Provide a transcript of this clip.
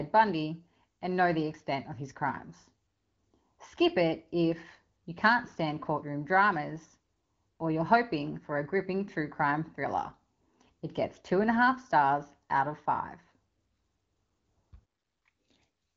Bundy, and know the extent of his crimes. Skip it if you can't stand courtroom dramas, or you're hoping for a gripping true crime thriller. It gets two and a half stars out of five.